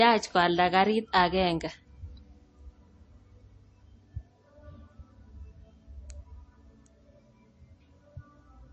Kiyaach koalda kariit agenge